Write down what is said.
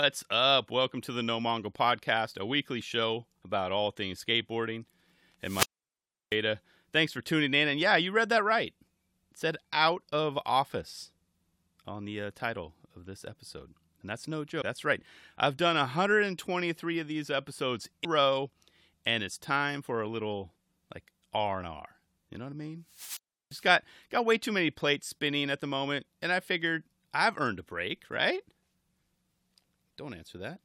What's up? Welcome to the No Mongo Podcast, a weekly show about all things skateboarding. Beta. Thanks for tuning in. And yeah, you read that right. It said out of office on the uh, title of this episode. And that's no joke. That's right. I've done 123 of these episodes row, and it's time for a little like R&R. You know what I mean? got got way too many plates spinning at the moment, and I figured I've earned a break, right? Don't answer that.